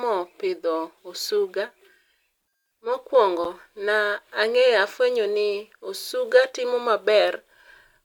pidho osuga, mokuongo ne ang'eyo ne afwenyo ni osuga timo ma ber